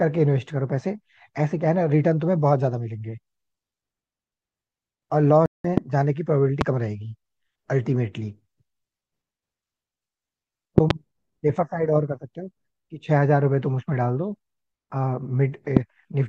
करके इन्वेस्ट करो पैसे ऐसे क्या है ना रिटर्न तुम्हें बहुत ज्यादा मिलेंगे और लॉस में जाने की प्रोबेबिलिटी कम रहेगी अल्टीमेटली तुम सेफर साइड और कर सकते हो कि छह हजार रुपये तुम उसमें डाल दो आ, मिड निफ्टी